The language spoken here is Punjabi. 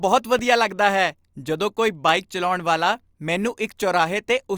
ਬਹੁਤ ਵਧੀਆ ਲੱਗਦਾ ਹੈ ਜਦੋਂ ਕੋਈ ਬਾਈਕ ਚਲਾਉਣ ਵਾਲਾ ਮੈਨੂੰ ਇੱਕ ਚੌਰਾਹੇ 'ਤੇ ਉਸ